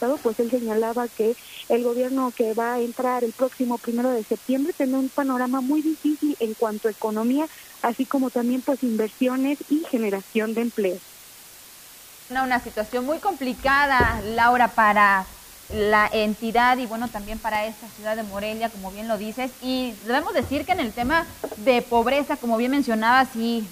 Estado, pues él señalaba que el gobierno que va a entrar el próximo primero de septiembre tendrá un panorama muy difícil en cuanto a economía, así como también pues inversiones y generación de empleo. una situación muy complicada, Laura, para la entidad y bueno, también para esta ciudad de Morelia, como bien lo dices. Y debemos decir que en el tema de pobreza, como bien mencionaba, sí